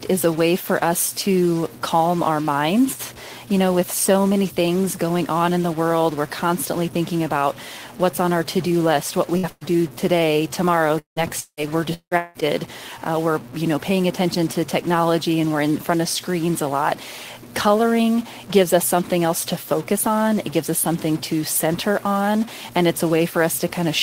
is a way for us to calm our minds. You know, with so many things going on in the world, we're constantly thinking about what's on our to-do list, what we have to do today, tomorrow, the next day. We're distracted. Uh, we're, you know, paying attention to technology and we're in front of screens a lot coloring gives us something else to focus on. It gives us something to center on. And it's a way for us to kind of